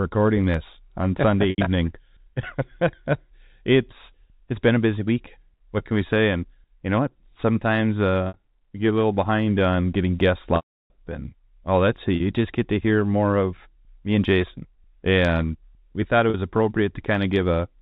recording this on Sunday evening. it's it's been a busy week. What can we say? And you know what? Sometimes uh, we get a little behind on getting guests and all that, so you just get to hear more of me and Jason. And we thought it was appropriate to kind of give a